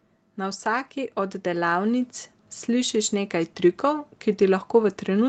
Na vsaki od delavnic slišiš nekaj trikov, ki ti lahko v